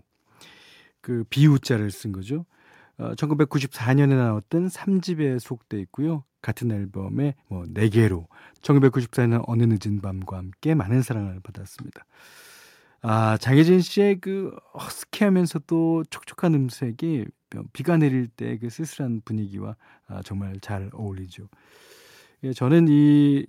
그 비우자를 쓴 거죠. 어, 1994년에 나왔던 3집에 속돼 있고요. 같은 앨범에 뭐 4개로 1994년 어느 늦은 밤과 함께 많은 사랑을 받았습니다. 아, 장혜진 씨의 그 허스키하면서도 촉촉한 음색이 뭐 비가 내릴 때 그 쓸쓸한 분위기와 아, 정말 잘 어울리죠. 예, 저는 이